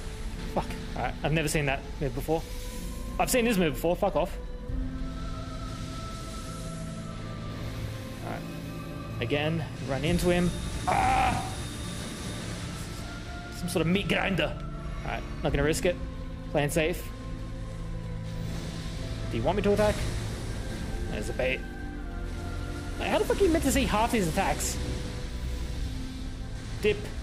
Fuck. Alright, I've never seen that move before. I've seen this move before, fuck off. Alright. Again, run into him. Ah! Some sort of meat grinder. Alright, not gonna risk it. Playing safe. Do you want me to attack? There's a bait. how the fuck are you meant to see half these attacks? dip.